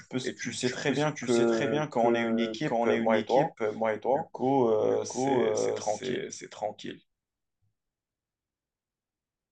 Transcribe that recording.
et tu, tu peux, tu sais très bien que quand on est une équipe, moi et toi, du coup, euh, c'est, c'est tranquille.